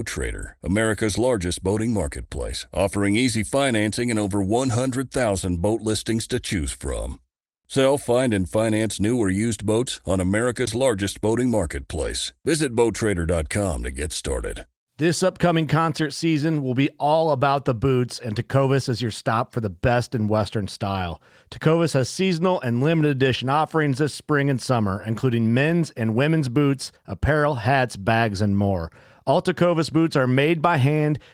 Trader, America's largest boating marketplace, offering easy financing and over 100,000 boat listings to choose from. Sell, find, and finance new or used boats on America's largest boating marketplace. Visit BoatTrader.com to get started. This upcoming concert season will be all about the boots, and Tecovas is your stop for the best in Western style. Tecovas has seasonal and limited edition offerings this spring and summer, including men's and women's boots, apparel, hats, bags, and more. Altakovas boots are made by hand